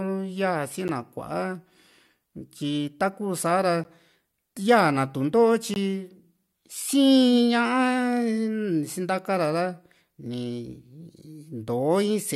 yaa si´na kua tyi taku sa´ra yaa na tundo´o tyi sii´n ñá´aa ni sintaka ra ra ni ntoo in sée